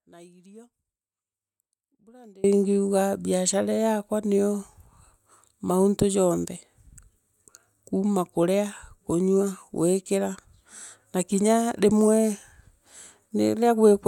ndingi biashara ii yaakwa neo mauntu joonthe, kuuma kurea, kunywa, gwiikira, na kinya rimwe riria gwi